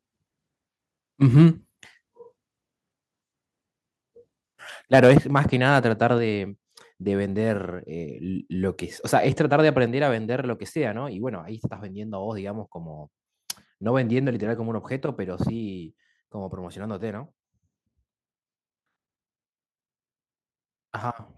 ujú. Claro, es más que nada tratar de, de vender eh, l- lo que es. O sea, es tratar de aprender a vender lo que sea, ¿no? Y bueno, ahí estás vendiendo a vos, digamos, como, no vendiendo literal como un objeto, pero sí como promocionándote, ¿no? Ajá.